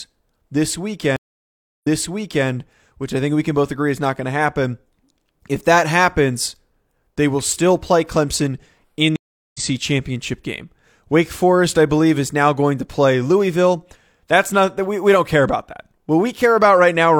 this weekend, which I think we can both agree is not going to happen. If that happens, they will still play Clemson in ACC championship game. Wake Forest, I believe, is now going to play Louisville. That's not that we, we don't care about that. What we care about right now,